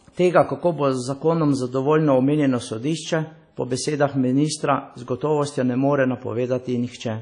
Tega, kako bo z zakonom zadovoljno omenjeno sodišče, po besedah ministra z gotovostjo ne more napovedati nihče.